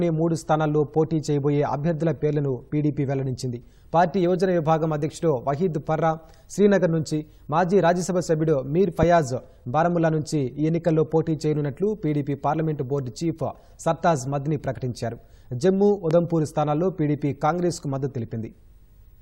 మూడు స్థానాల్లో పోటీ చేయబోయే అభ్యర్థుల పేర్లను పీడీపీ వెల్లడించింది పార్టీ యోజన విభాగం అధ్యక్షుడు వహీద్ పర్రా శ్రీనగర్ నుంచి మాజీ రాజ్యసభ సభ్యుడు మీర్ ఫయాజ్ బారముల్లా నుంచి ఈ ఎన్నికల్లో పోటీ చేయనున్నట్లు PDP parliament board chief Sartaj Madni ప్రకటించారు జమ్మూ ఉదంపూర్ స్థానాల్లో పీడీపీ కాంగ్రెస్కు మద్దతు తెలిపింది